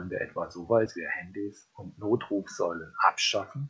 wir etwa so weit dass wir Handys und Notrufsäulen abschaffen?